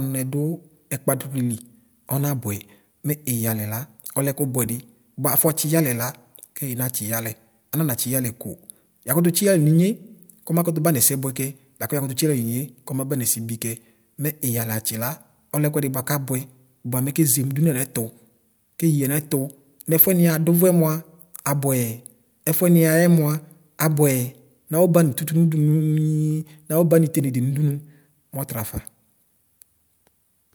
nɛdʋ ɛkpatʋli ɔnabʋɛ mɛ ɩyalɛ la ɔlɛ ɛkʋ bʋɛdi mafɔtsi ɩyalɛ la kɛyɩ natsɩ ɩyalɛ anatsɩ ɩyalɛ ko yakʋtʋtsi iyalɛ ninye kɔmakt banʋ ɛsɛbʋɛ kɛ mɛ ɩyalɛ atsi la ɔlɛ ɛkʋɛdɩ bʋakabʋɛ bʋamɛ kezemʋ dʋmʋ yamɛtʋ keyɩ yanɛtʋ nɛfʋɛ niyadʋ ʋvʋɛ mʋa abʋɛ ɛfʋɛ niyaxɛ mʋa abʋɛɛ mafɔ bamʋ ɩtʋtʋ nʋdʋnʋ mii nafɔ banʋ ɩtenede nʋdʋnʋ mɔtrafa.